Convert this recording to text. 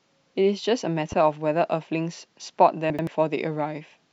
IT is just A matter of whether Earthlings spot them before they arrive